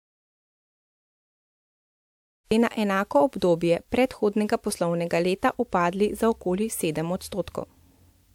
Prihodki na enako obdobje predhodnega poslovnega leta upadli za okoli sedem odstotkov.